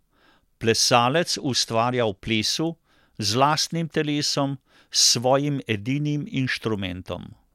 plesalec ustvarja v plesu, z lastnim telesom, s svojim edinim instrumentom.